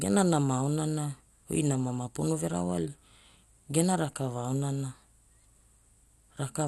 Gena nama aonana oi nama mapono verawawli. Gena rakava aonana, rakava